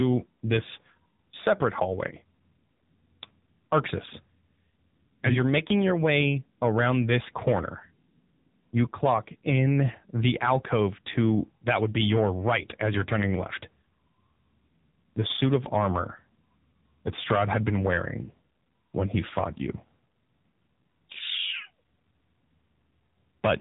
this separate hallway. Arxes, as you're making your way around this corner, you clock in the alcove to that would be your right as you're turning left. The suit of armor that Strahd had been wearing when he fought you. But